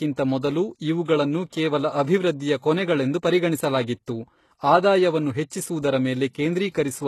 ಮೊದಲು, ಇವುಗಳನ್ನು ಕೇವಲ ಅಭಿವೃದ್ಧಿಯ ಕೊನೆಗಳೆಂದು ಪರಿಗಣಿಸಲಾಗಿತ್ತು, ಆದಾಯವನ್ನು ಹೆಚ್ಚಿಸುವುದರ ಮೇಲೆ ಕೇಂದ್ರೀಕರಿಸುವ